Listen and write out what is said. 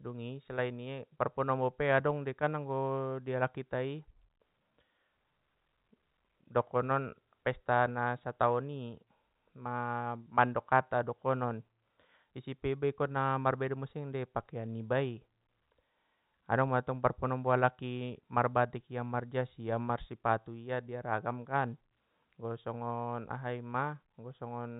dungi selaian i parmanombo pe adong di kan anggo di alak ita i dokonon pesta na sataon i mandok hata dokonon i si pe iba angkon na marbeda muse dei pakean ni ibai, adong mantong manombo alak i marr batik ia marjas ia mar sipatu ia diaraggamkan, anggo songon ahai ma- anggo songon,